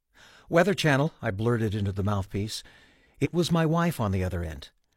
Weather Channel, I blurted into the mouthpiece. It was my wife on the other end.